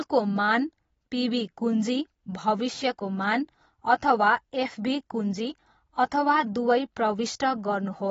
मान, पिभी कुञ्जी, भविष्यको मान, अथवा एफभी कुञ्जी, अथवा दुवै प्रविष्ट गर्नुहोस्।